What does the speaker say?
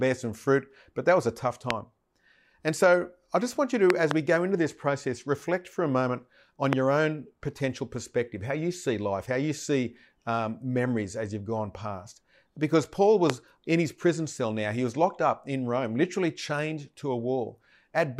bear some fruit, but that was a tough time. And so I just want you to, as we go into this process, reflect for a moment on your own potential perspective, how you see life, how you see um, memories as you've gone past. Because Paul was in his prison cell now. He was locked up in Rome, literally chained to a wall. At